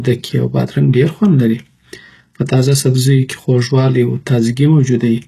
رزدکی او بادرنګ ډېر خوند لري. په تازه سبزیو کې خوږوالی او تازګي موجوده وي.